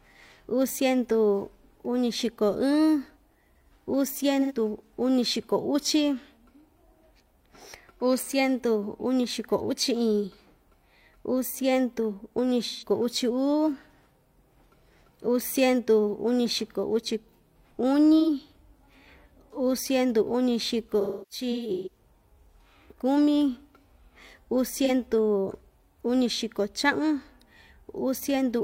uu siendu uñixiko ɨɨn, uu siendu uñixiko uchi, uu siendu uñixiko uchi iin, uu siendu uñixiko uchi uu, uu siendu uñixiko uchi uñi, uu siendu uñixiko uchi kumi, uu siendu uñixiko cha'un, uu siendu